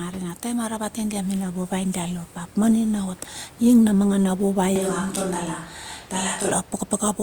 are a taem a ravate dia mena vovai dia lopa ap manina ot, ingna mangana vovai iongang tor dala, dala tolo a pakapaka